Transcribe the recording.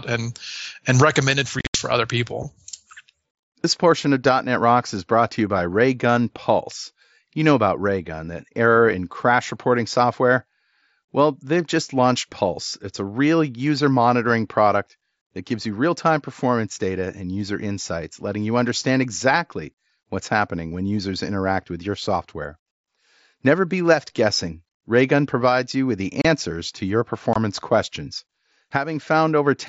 and and recommended for use for other people. This portion of .NET Rocks is brought to you by Raygun Pulse. You know about Raygun, that error and crash reporting software. Well, they've just launched Pulse. It's a real user monitoring product that gives you real-time performance data and user insights, letting you understand exactly what's happening when users interact with your software. Never be left guessing. Raygun provides you with the answers to your performance questions. Having found over